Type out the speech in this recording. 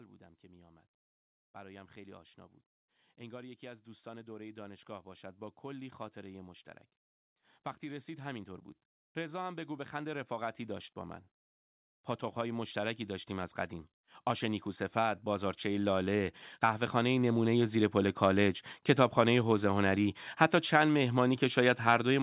بودم که می آمد. برایم خیلی آشنا بود. انگار یکی از دوستان دوره دانشگاه باشد با کلی خاطره مشترک. وقتی رسید همینطور بود. رضا هم بگو به خند رفاقتی داشت با من. پاتوقهای مشترکی داشتیم از قدیم. آش سفت، بازارچه لاله، خانه نمونه زیر پل کالج، کتابخانه حوزه هنری، حتی چند مهمانی که شاید هر دویمان